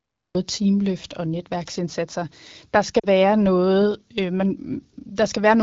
for både teamløft og netværksindsatser, der skal være noget, øh, man, der skal være